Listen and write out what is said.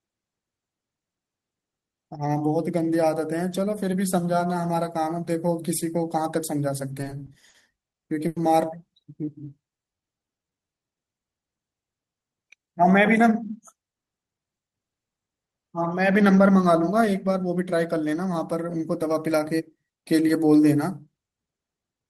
हाँ बहुत गंदी आदतें हैं चलो फिर भी समझाना हमारा काम है देखो किसी को कहाँ तक समझा सकते हैं क्योंकि मार हाँ मैं भी ना हाँ मैं भी नंबर मंगा लूंगा एक बार वो भी ट्राई कर लेना वहां पर उनको दवा पिला के के लिए बोल देना